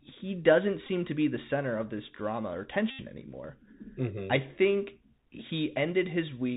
he doesn't seem to be the center of this drama or tension anymore. Mm-hmm. I think he ended his week